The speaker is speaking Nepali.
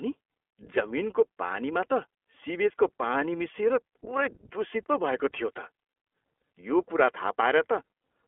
नि, जमिनको पानीमा त सिवेजको पानी मिसिएर पुरै दूषित पो भएको थियो त। यो कुरा थाहा पाएर त